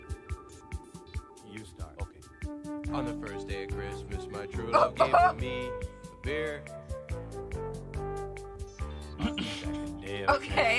You start. Okay. On the first day of Christmas, my true love gave me a beer. okay.